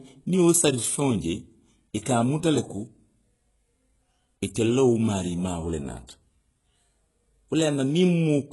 niŋ i ye wo sari feŋo je, i ka a muta le ko, itelu la wo maarii maa wo le naata. Wo le ye a tinna niŋ moo